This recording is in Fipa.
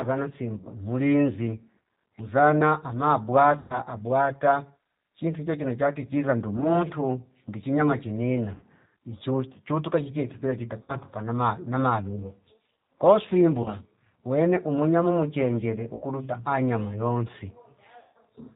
maza simbwa mulinzi uzana ama bwata abwata chintu icho chino chatichiza ndumuntu ndichi nyama chinina ichotu chutuka chichentu chile chitepa tupanama namarinya ko simbwa wene umunyama muchenjere ukuruta ana nyama yonsi